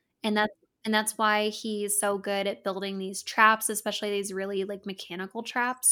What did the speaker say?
And that's and that's why he's so good at building these traps, especially these really like mechanical traps.